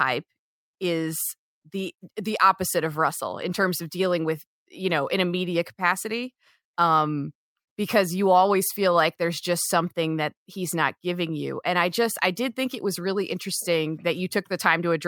type is the the opposite of russell in terms of dealing with you know in a media capacity um because you always feel like there's just something that he's not giving you. And I just, I did think it was really interesting that you took the time to address